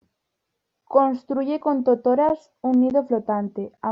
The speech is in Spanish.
Construye con totoras un nido flotante, aunque